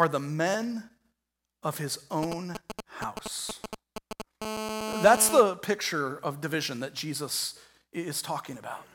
are the men of his own house. That's the picture of division that Jesus is talking about.